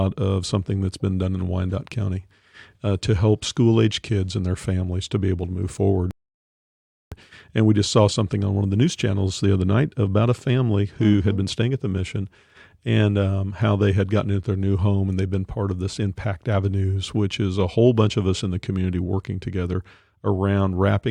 out of something that's been done in Wyandotte County. Uh, to help school age kids and their families to be able to move forward. And we just saw something on one of the news channels the other night about a family who mm-hmm. had been staying at the mission and um, how they had gotten into their new home and they've been part of this Impact Avenues, which is a whole bunch of us in the community working together around wrapping